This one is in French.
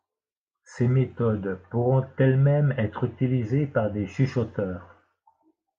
Ces méthodes pourront elles-mêmes être utilisées par des chuchoteurs.